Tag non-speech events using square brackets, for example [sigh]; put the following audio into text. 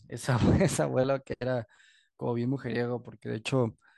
esa, [laughs] esa abuela que era como bien mujeriego, porque de hecho,